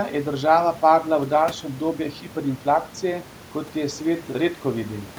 je država padla v daljše obdobje hiperinflacije, kot jo svet redko vidi.